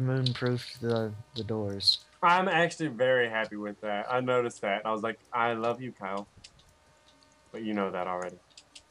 Moon proofed the, the doors. I'm actually very happy with that. I noticed that. I was like, I love you, Kyle. But you know that already.